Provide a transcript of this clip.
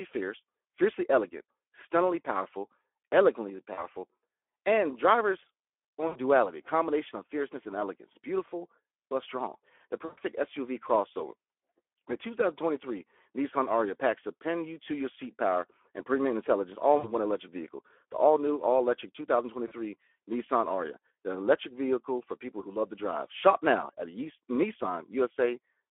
fierce, fiercely elegant, stunningly powerful, elegantly powerful, and drivers on duality, combination of fierceness and elegance. Beautiful, but strong. The perfect SUV crossover. The 2023 Nissan Ariya packs the pin you to your seat power and premium intelligence all one electric vehicle. The all new, all electric 2023 Nissan Ariya, the electric vehicle for people who love to drive. Shop now at nissanusa.com.